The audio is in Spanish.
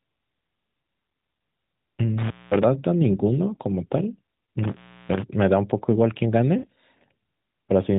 Mm, verdad, a ninguno como tal. Mm, me da un poco igual quién gane, pero si